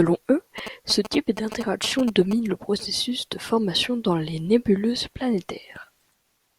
eux, ce type d'interactions domine le processus de formation dans les nébuleuses planétaires.